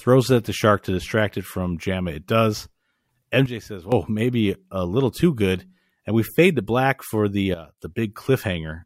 throws it at the shark to distract it from JAMA. It does. MJ says, "Oh, maybe a little too good," and we fade to black for the uh, the big cliffhanger